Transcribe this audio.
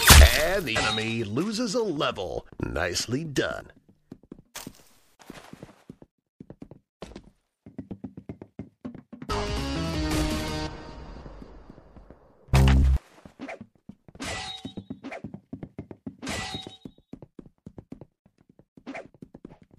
And the enemy loses a level. Nicely done.